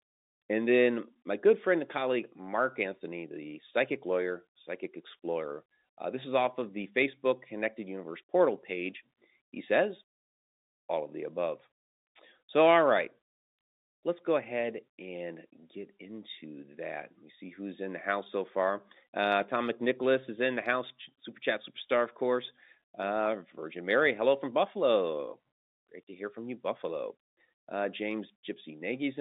And then my good friend and colleague, Mark Anthony, the psychic lawyer, psychic explorer. Uh, this is off of the Facebook Connected Universe portal page. He says, all of the above. So, all right, let's go ahead and get into that. We see who's in the house so far. Uh, Tom McNicholas is in the house, Super Chat Superstar, of course. Uh, Virgin Mary, hello from Buffalo. Great to hear from you, Buffalo. Uh, James Gypsy Nagy's